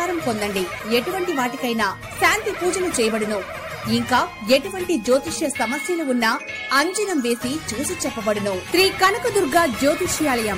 పొందండి ఎటువంటి వాటికైనా శాంతి పూజలు చేయబడును ఇంకా ఎటువంటి జ్యోతిష్య సమస్యలు ఉన్నా అంజనం వేసి చూసి చెప్పబడును శ్రీ కనకదుర్గ జ్యోతిష్యాలయం